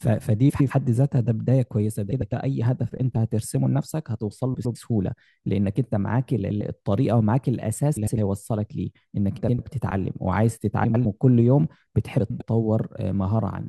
ف- فدي في حد ذاتها ده بداية كويسة ده كده اي هدف انت هترسمه لنفسك هتوصل له بسهولة لانك انت معاك ال- الطريقة ومعاك الاساس اللي هيوصلك ليه انك انت بتتعلم وعايز تتعلم وكل يوم بتحب تطور آه، مهارة عندك